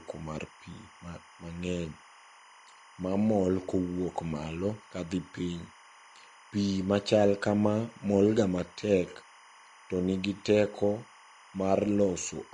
mar pii mang'eny mamol kowuok malo kadhi piny. Pii machal kama molga matek, to nigi teko mar loso